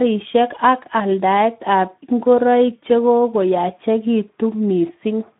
karisiek ak aldaet ap ingoroik chekokoyachekitu mising